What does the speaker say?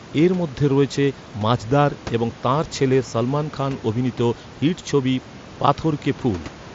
এর মধ্যে রয়েছে ‘মাঝদার’ এবং তাঁর ছেলে সলমন খান অভিনীত হিট ছবি ‘পাথর কে ফুল’।